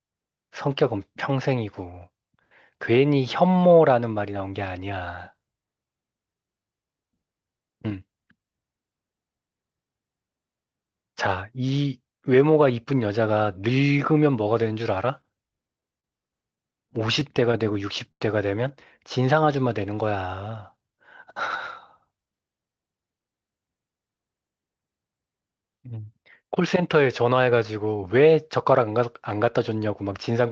성격은 평생이고. 괜히 현모라는 말이 나온 게 아니야. 음. 자, 이 외모가 이쁜 여자가 늙으면 뭐가 되는 줄 알아? 50대가 되고 60대가 되면 진상 아줌마 되는 거야. 음. 콜센터에 전화해가지고 왜 젓가락 안, 가, 안 갖다 줬냐고 막 진상